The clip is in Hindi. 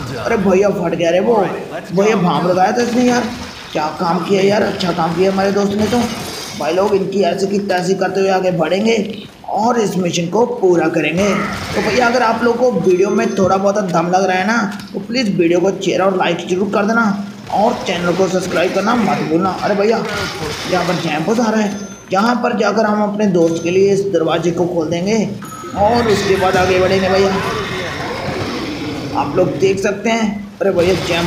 अरे भैया फट गया रे वो भैया भाप लगाया था इसने यार क्या काम किया यार अच्छा काम किया हमारे दोस्त ने तो भाई लोग इनकी ऐसे की तैसी करते हुए आगे बढ़ेंगे और इस मिशन को पूरा करेंगे तो भैया अगर आप लोग को वीडियो में थोड़ा बहुत दम लग रहा है ना तो प्लीज़ वीडियो को शेयर और लाइक जरूर कर देना और चैनल को सब्सक्राइब करना मत भूलना अरे भैया यहाँ पर कैंपस आ रहा है यहाँ पर जाकर हम अपने दोस्त के लिए इस दरवाजे को खोल देंगे और उसके बाद आगे बढ़ेंगे भैया आप लोग देख सकते हैं अरे भैया चैम्पस